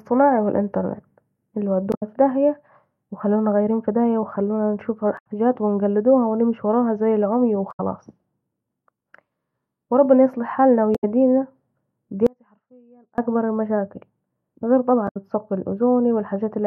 الاصطناعي و الانترنت الي ودانا في داهيه و خلانا غايرين في داهيه وخلانا نشوف حجات ونقلديها و نمشي وراها زي العمي وخلاص... و ربنا يصلح حالنا ويهديني دياتي أكبر المشاكل ، غير طبعاً الثقب الاوزوني والحجات